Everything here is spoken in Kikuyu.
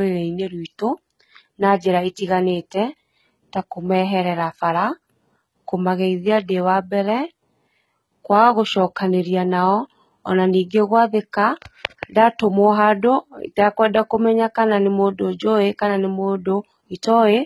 rũrĩrĩ-inĩ rwitũ, na njĩra itiganate ta kũmeherera bara, kũmageithia ndĩ wa mbere kũaga gũcokanĩrĩa nao, ona ningĩ gwathĩka ndatũmwo handũ ,itakwenda kũmenya kana nĩ mũndũ njũĩ kana nĩ mũndũ itoe